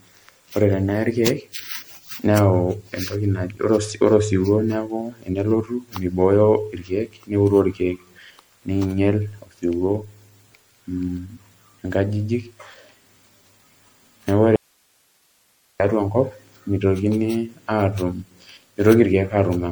Ore teniyei irkiek neyau entoki naji ore osiwuo naaku tenelotu meibooyo irkiek, neuroo irkiek, neinyal esiwuo inkajijik, neaku ore tiatua enkop meitokini aatum, meitoki irkiek aatum